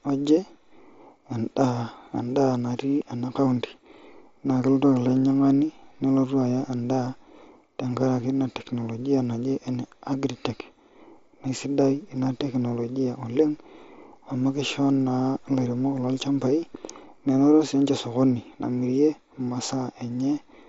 oje endaa natii ena kaunti naa kelotu ilo ainyiankani aya endaa tenkari ina teknologia e Agri tech. Neeku kesidai ina teknologia oleng' amu kisho naa ilairemok loochambai menoto siininje osokoni namirie imaa enye